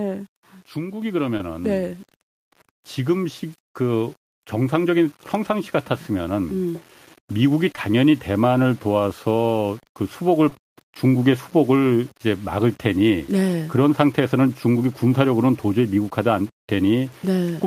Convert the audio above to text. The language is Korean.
예. 중국이 그러면은 네. 지금 시그 정상적인 평상시 같았으면은 음. 미국이 당연히 대만을 도와서 그 수복을 중국의 수복을 이제 막을 테니 네. 그런 상태에서는 중국이 군사력으로는 도저히 미국하다 안 테니 네.